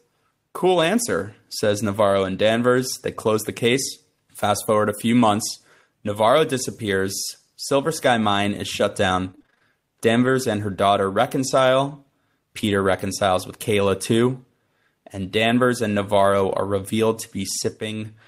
Cool answer, says Navarro and Danvers. They close the case. Fast forward a few months, Navarro disappears, Silver Sky Mine is shut down, Danvers and her daughter reconcile. Peter reconciles with Kayla too. And Danvers and Navarro are revealed to be sipping